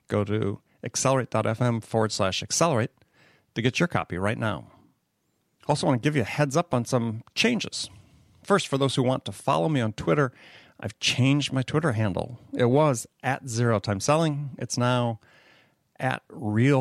Go to accelerate.fm forward slash accelerate to get your copy right now. Also, want to give you a heads up on some changes. First, for those who want to follow me on Twitter, I've changed my Twitter handle. It was at zero time selling. It's now at real